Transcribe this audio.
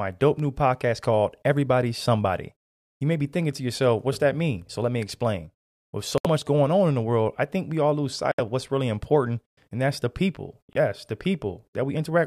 my dope new podcast called Everybody's Somebody. You may be thinking to yourself, what's that mean? So let me explain. With so much going on in the world, I think we all lose sight of what's really important, and that's the people. Yes, the people that we interact